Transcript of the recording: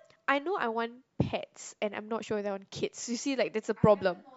I know I want pets and I'm not sure whether I want kids you see like that's a problem